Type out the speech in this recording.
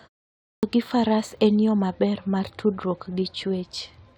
gi Faras en yo maber mar tudruok gi chwech.